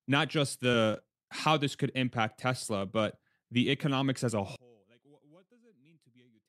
not just the how this could impact Tesla, but the economics as a whole. Like, wh- what does it mean to be a